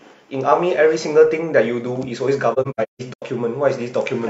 in army every single thing that you do is always govern by this document what is this document